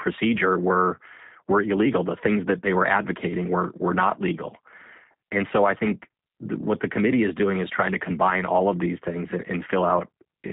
procedure were were illegal. The things that they were advocating were were not legal. And so I think what the committee is doing is trying to combine all of these things and, and fill out